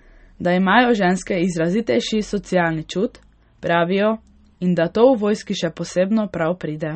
Da imajo ženske izrazitejši socialni čut, pravijo, in da to v vojski še posebno prav pride.